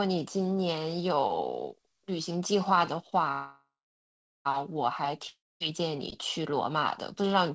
你今年有旅行计划的话，我还挺推荐你去罗马的。不知道你